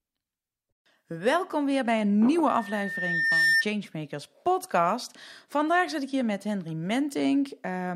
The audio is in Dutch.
Welkom weer bij een nieuwe aflevering van Changemakers Podcast. Vandaag zit ik hier met Henry Mentink. Ehm,